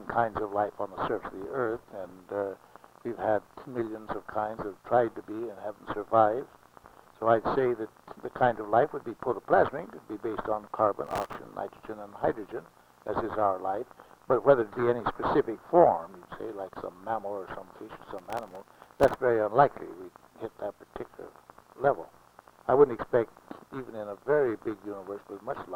kinds of life on the surface of the earth, and uh, we've had millions of kinds that have tried to be and haven't survived. So I'd say that the kind of life would be protoplasmic. It'd be based on carbon, oxygen, nitrogen, and hydrogen, as is our life. But whether it be any specific form, you'd say like some mammal or some fish or some animal, that's very unlikely we hit that particular level. I wouldn't expect even in a very big universe with much